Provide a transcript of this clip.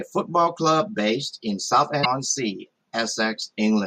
football club based in Southend-on-Sea, Essex, England.